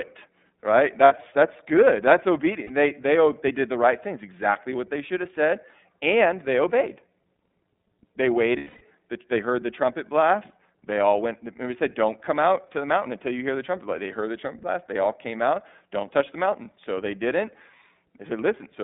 it, right? That's, that's good. That's obedient. They, they, they did the right things, exactly what they should have said, and they obeyed. They waited, they heard the trumpet blast, they all went, remember, he said, Don't come out to the mountain until you hear the trumpet blast. They heard the trumpet blast. They all came out. Don't touch the mountain. So they didn't. They said, Listen. So